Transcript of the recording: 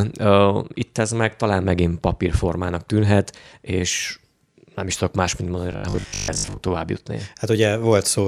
uh, itt ez meg talán megint papírformának tűnhet, és nem is tudok mint mondani rá, hogy Chelsea fog tovább jutni. Hát ugye volt szó